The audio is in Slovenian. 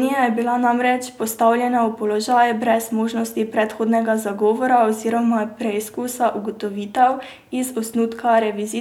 je bila namreč postavljena v položaj, brez možnosti predhodnega zagovora oziroma preizkusa ugotovitev iz osnutka